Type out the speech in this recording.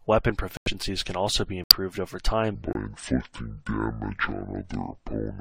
Weapon proficiencies can also be improved over time by inflicting damage on other